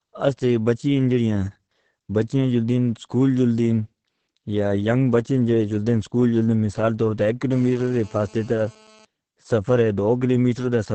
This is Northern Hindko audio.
اس بچے ہیں جنہیں بچے ہیں جنہیں سکول جل دیں یا ینگ بچے ہیں جنہیں سکول جل دیں۔ مثال طور پر ایک کلومیٹر دے فاصلے تے سفر ہے دو کلومیٹر دے